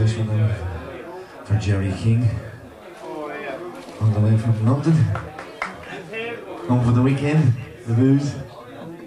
wish for them for Gerry King. All the way from London. Home for the weekend, the booze.